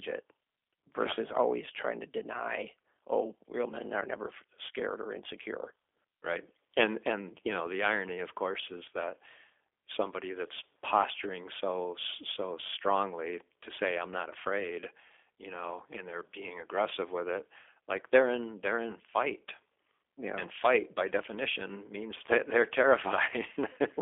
it versus yeah. always trying to deny oh, real men are never scared or insecure. Right. And, and, you know, the irony, of course, is that somebody that's posturing so, so strongly to say, I'm not afraid, you know, and they're being aggressive with it, like they're in, they're in fight. Yeah. And fight by definition means that they're terrified.